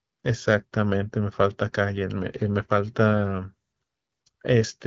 exactamente, me falta calle, me, eh, me falta, este,